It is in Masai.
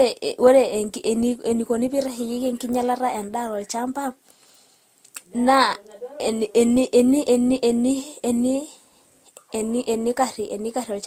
ore enikoni peitasheyieki enkinyialata endaa tolchamba eni eni eni enikari